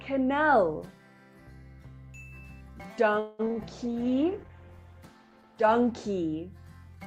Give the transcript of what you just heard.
canal donkey donkey